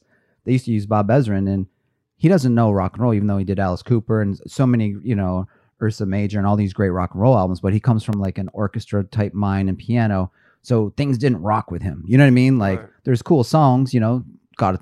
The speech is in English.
they used to use Bob Ezrin, and he doesn't know rock and roll, even though he did Alice Cooper and so many, you know Ursa Major and all these great rock and roll albums, but he comes from like an orchestra type mind and piano. So things didn't rock with him. You know what I mean? Like right. there's cool songs, you know, God of